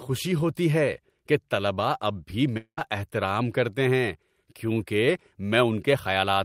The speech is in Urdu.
خوشی ہوتی ہے کہ طلبہ اب بھی میرا احترام کرتے ہیں کیونکہ میں ان کے خیالات